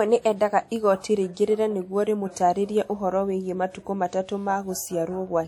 nĩ eendaga igooti rĩingĩrĩre nĩguo rĩmũtaarĩrie ũhoro wĩgiĩ matukũ matatũ ma gũciarũo gwake